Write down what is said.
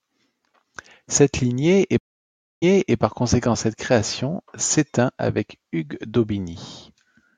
Cette lignée, et par conséquent cette création s'éteint avec Hugh d'Aubigny.